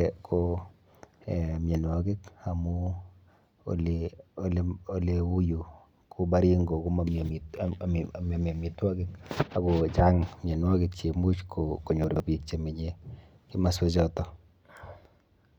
ko mianwokik amu ole uu yu ku Baringo ko mami amitwogik aku chang mianwokik chemuch konyoru biik che manye komoswechoto.